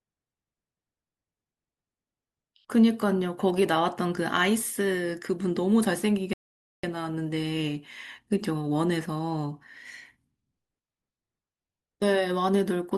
그니까요, 거기 나왔던 그 아이스 그분 너무 잘생기게 나왔는데, 그죠, 원에서. 네, 많이 늙고